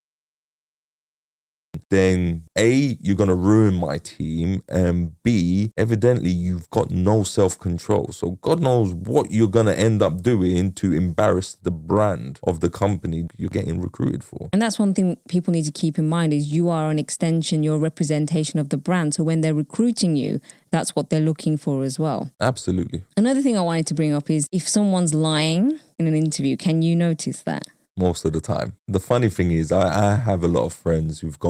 then A, you're going to ruin my team. And B, evidently, you've got no self control. So God knows what you're going to end up doing to embarrass the brand of the company you're getting recruited for. And that's one thing people need to keep in mind is you are an extension, you're a representation of the brand. So when they're recruiting you, that's what they're looking for as well. Absolutely. Another thing I wanted to bring up is if someone's lying in an interview, can you notice that? most of the time. The funny thing is, I, I have a lot of friends who've gone